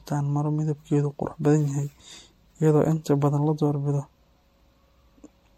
doortaan maro midabkeedu qurux badan yahay, iyadoo inta badan la doorbido